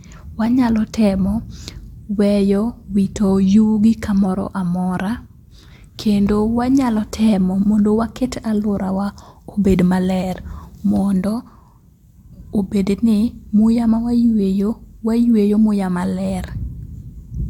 wanyalo temo weyo wito yugi kamoro amora, kendo wanyalo temo mondo waket alworawa obed maler mondo obedni muya ma wayueyo wayueyo muya maler